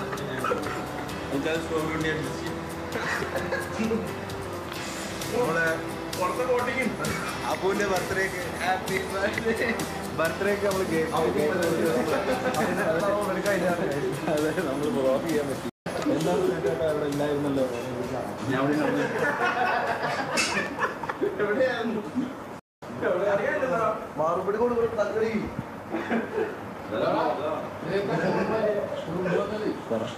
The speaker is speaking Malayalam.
അപ്പൂന്റെ ബർത്ത്ഡേക്ക് ഹാപ്പി ബർത്ത്ഡേക്ക് നമ്മൾ ഗെയിം മറുപടി കൊടുക്കുന്ന